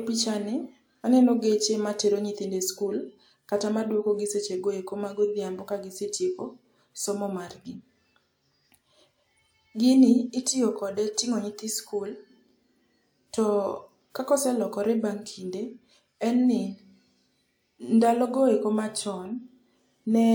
pichani aneno geche matero nyithindo e skul kata maduokogi sechego eko magodhiambo ka gisetieko somo mar gi. Gini itiyo kode e ting'o nyithi skul. To kaka oselokore bang' kinde, en ni ndalogo eko machon, ne